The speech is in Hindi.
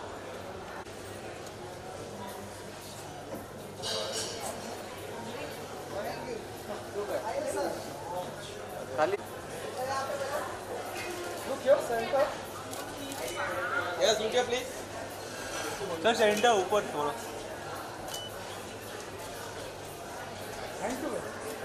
खाली Look here, center. Yes, look here, please. Sir centre ऊपर थोड़ा थैंक यू